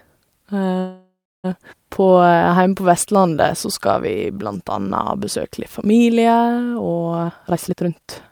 på Heime på Vestlandet så skal vi blant anna besøke litt familie og reise litt rundt